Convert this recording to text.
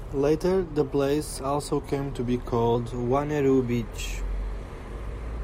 Later, the place also came to be called "Wanneroo Beach".